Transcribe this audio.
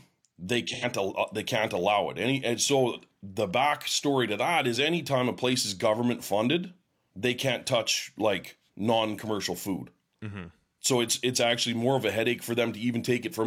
they can't uh, they can't allow it. Any and so the backstory to that is anytime a place is government funded, they can't touch like non-commercial food. Mm-hmm. So it's it's actually more of a headache for them to even take it from